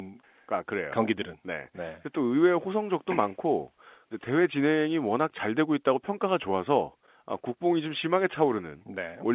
아, 그래요. 경기들은 네. 네. 또 의외 호성적도 많고 대회 진행이 워낙 잘 되고 있다고 평가가 좋아서 아, 국뽕이 좀 심하게 차오르는 네.